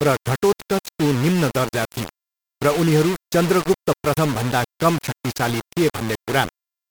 र घटोत्कचको निम्न दर्जा थियो र उनीहरू चन्द्रगुप्त प्रथमभन्दा कम शक्तिशाली थिए भन्ने कुरामा